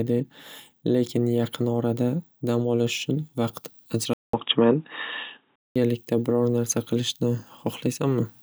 lekin yaqin orada dam olish uchun vaqt ajratmoqchiman birgalikda biror narsa qilishni xohlaysanmi?